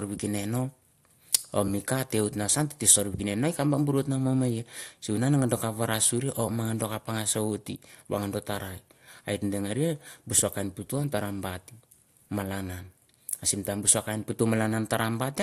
whe kin nah noh, oh mi kah tah wihot na sorh whik nah noh sorh wih kinah noh mon meh ih. Sim mah nau doh kaph wara suhri, ok doh kaph gash waiht won doh tah rai, hite dangereh, buh sawa, doh kain phutuh han tah rah bat malan yan. Time buh sowa doh kain pah tah trah bhit malan